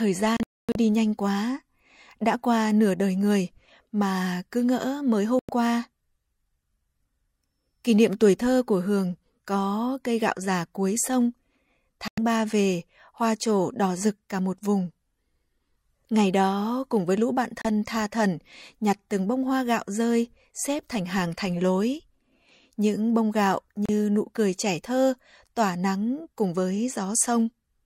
Thời gian trôi đi nhanh quá, đã qua nửa đời người mà cứ ngỡ mới hôm qua. Kỷ niệm tuổi thơ của Hường có cây gạo già cuối sông, tháng ba về hoa trổ đỏ rực cả một vùng. Ngày đó cùng với lũ bạn thân tha thần nhặt từng bông hoa gạo rơi xếp thành hàng thành lối. Những bông gạo như nụ cười trẻ thơ tỏa nắng cùng với gió sông.